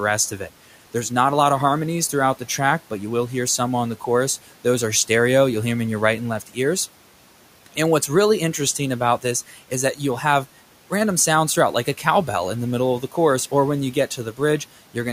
rest of it. There's not a lot of harmonies throughout the track, but you will hear some on the chorus. Those are stereo, you'll hear them in your right and left ears. And what's really interesting about this is that you'll have random sounds throughout, like a cowbell in the middle of the chorus, or when you get to the bridge, you're going